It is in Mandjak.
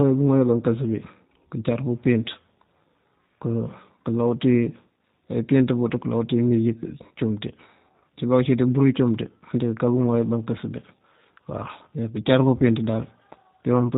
bëŋoy bankësëbi këcar pëpinţ, ke- këlaw ţi eepinţ buţ këlaw ţi misik cumţi mciba këciţi buri cumţi mdikëka bëŋoy bankësëbi waaw, me pëcar pëpinţ daal pewuŋ